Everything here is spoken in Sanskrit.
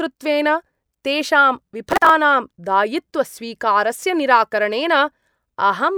नेतृत्वेन तेषां विफलतानां दायित्वस्वीकारस्य निराकरणेन अहं